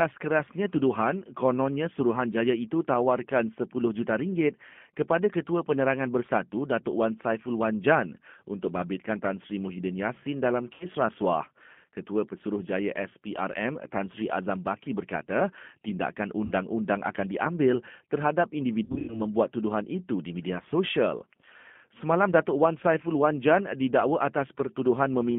sekeras-kerasnya tuduhan kononnya suruhan Jaya itu tawarkan 10 juta ringgit kepada Ketua Penerangan Bersatu Datuk Wan Saiful Wan Jan untuk babitkan Tan Sri Muhyiddin Yassin dalam kes rasuah. Ketua Pesuruhjaya SPRM Tan Sri Azam Baki berkata, tindakan undang-undang akan diambil terhadap individu yang membuat tuduhan itu di media sosial. Semalam Datuk Wan Saiful Wan Jan didakwa atas pertuduhan